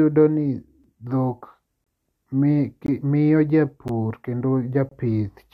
iyudo ni dhok miyo japur kendo japith